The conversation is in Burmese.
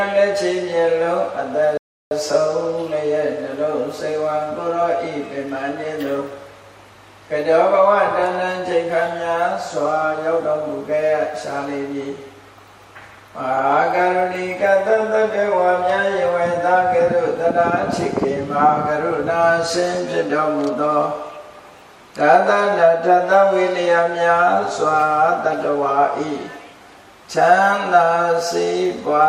န်လက်ချင်းမျက်လုံးအသက်ဆုံးလျက်နှလုံးစေဝံကိုရောဤပြမန်နေသောကတောဘဝတန်တန်ချိန်ခါများစွာရောက်တော်မူခဲ့ရှာလေပြီမဟာကရုဏီကတတ္တကေဝမြယဝေသာကရုတတာချစ်ကေမဟာကရုဏာရှင်ဖြစ်တော်မူသောတသနာတသဝိလျာများစွာတတဝါဤချမ်းသာစေပွာ